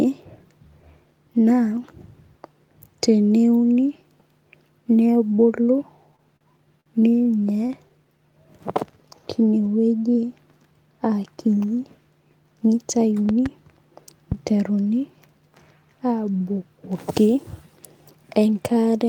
naa teneuni nebuku ninye tineweji aa kini nitayuni iteruni abukoki enkare.